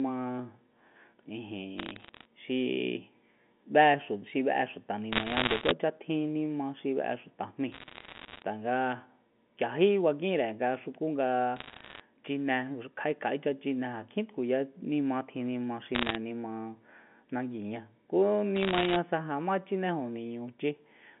nima xi ijin xi b'e xu xi be'e xuta nimañande nde kuacha tjin nima xuta jmíi tanga k'iají bakinre xukunga chine ja kja'e kja'echa chine ja kjin tkuya nima tjin nima xine nima nanguiña ku nimañasa ja machineju niñuchi